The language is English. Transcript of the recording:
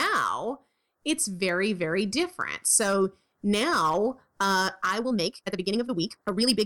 now, it's very, very different. So now uh, I will make at the beginning of the week a really big